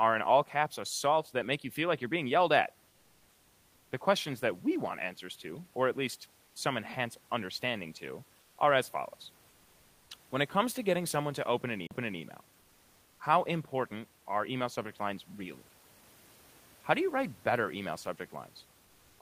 are in all caps assaults that make you feel like you're being yelled at. The questions that we want answers to, or at least some enhanced understanding to, are as follows. When it comes to getting someone to open an email, how important are email subject lines really? How do you write better email subject lines?